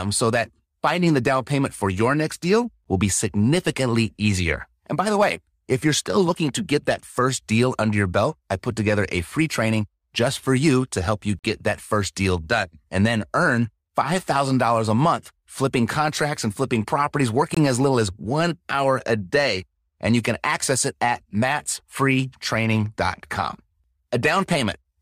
so that finding the down payment for your next deal will be significantly easier. And by the way, if you're still looking to get that first deal under your belt, I put together a free training just for you to help you get that first deal done and then earn $5,000 a month flipping contracts and flipping properties, working as little as one hour a day. And you can access it at mattsfreetraining.com. A down payment